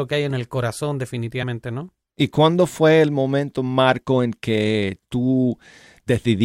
que hay en el corazón, definitivamente, ¿no? ¿Y cuándo fue el momento, Marco, en que tú